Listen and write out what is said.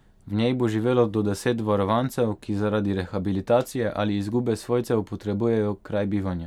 V njej bo živelo do deset varovancev, ki zaradi rehabilitacije ali izgube svojcev potrebujejo kraj bivanja.